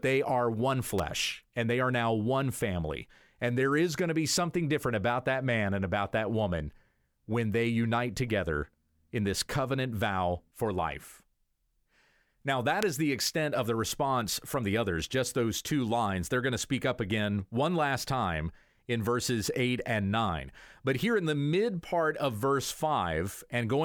they are one flesh and they are now one family. And there is going to be something different about that man and about that woman when they unite together in this covenant vow for life. Now, that is the extent of the response from the others, just those two lines. They're going to speak up again one last time in verses 8 and 9. But here in the mid part of verse 5 and going